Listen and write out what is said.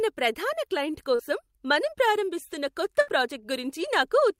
ప్రధాన క్లయింట్ కోసం మనం ప్రారంభిస్తున్న కొత్త ప్రాజెక్ట్ గురించి నాకు